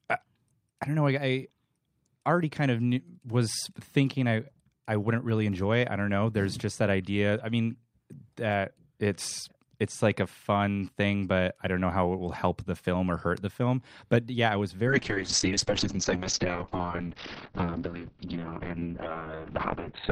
I, I, don't know. I, I already kind of knew, was thinking I I wouldn't really enjoy it. I don't know. There's just that idea. I mean, that it's it's like a fun thing, but I don't know how it will help the film or hurt the film. But yeah, I was very curious to see, especially since I missed out on uh, Billy, you know, and uh, The Hobbit.